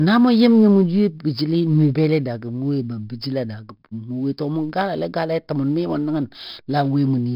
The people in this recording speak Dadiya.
Na mʊ yɨm nyo mʊ jwiyebɔ jəli nuwo belle daagɔ mʊ woi be bə jəl a daagɔ mʊ woi, to mʊ galale galai təmʊn mi mʊ nəngən la we mʊ